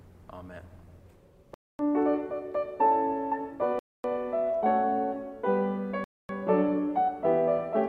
Amen.